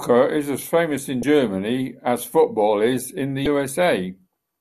is as famous in Germany as football is in the USA.